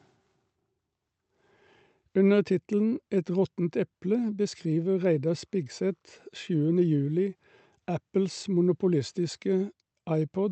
Under tittelen "Et råttent eple" beskriver Reidar Spigseth 7. juli Apples monopolistiske iPod-